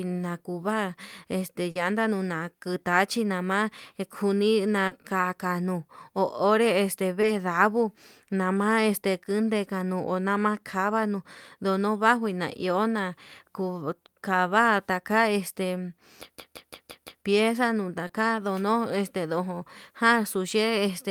nakuu va'a este llanda kuna kuta chinama kuni nakaka anuu hu onré este, vedaguu nama este kunde kanuu ho nama kavanuu ndono huajina ihona kuu kava taka este pieza ndutaka ndano'o, este ndo'o jatuu xhe'e este